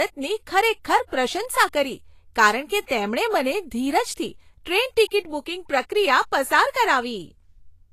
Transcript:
મદદની ખરેખર પ્રશંસા કરી કારણ કે તેમણે મને ધીરજથી ટ્રેન ટિકિટ બુકિંગ પ્રક્રિયા પસાર કરાવી.